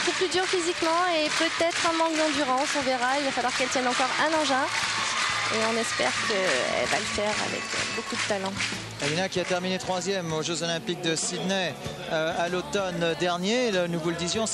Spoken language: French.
beaucoup plus dur physiquement et peut-être un manque d'endurance, on verra. Il va falloir qu'elle tienne encore un engin. Et on espère qu'elle va le faire avec beaucoup de talent. Alina qui a terminé troisième aux Jeux Olympiques de Sydney euh, à l'automne dernier. nous vous le disions,